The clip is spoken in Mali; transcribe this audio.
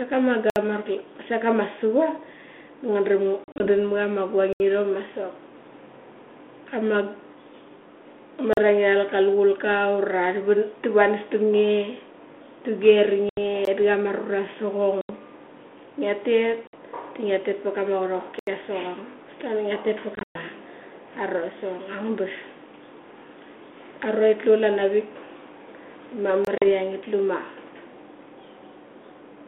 kama gamar klan, sok kama swa da nga dram nga dan ma chama guang irong ma asok, kama mamar ia ngi ralka aluchul ka, ura thi wanes them ngei thi guer da chama arura arava sochong. Ngia tet di ngi pat kama churopki at sochong, angabas klan ia ngia tet pat kama arura arva sochong. Arura thi tlu klan avik, mamar ia ngi tlu ma,